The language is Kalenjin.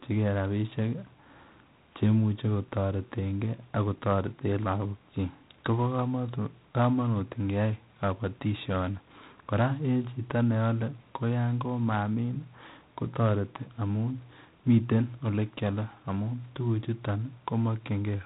konyorjigei chepkondok cheimuichei kotareten gei ako tareten lagoon kyiik kobaa kamanut ingeyai boisioni bo kabatisyeet ,kora en chito ne Yale ko yaan matindoi kotaretii amuun mitten ole keyaleen amun tuguk chutoon komakyigei